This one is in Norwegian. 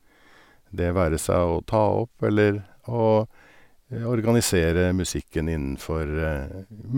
Det være seg å ta opp eller å organisere musikken innenfor